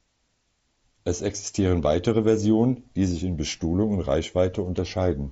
Es existieren weitere Versionen, die sich in Bestuhlung und Reichweite unterscheiden.